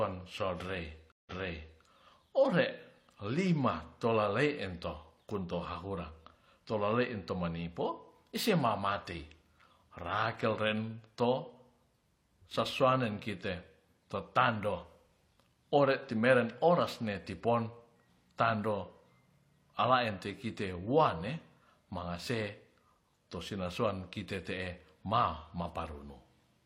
solderei ore lima tolelei ento kunto hahura totelei into manipo ise mamatei rakelren to sasuanen kite totando ore timeren oresne tipon tando alaen tekite wuane mangase tosinasuan ma maparunu.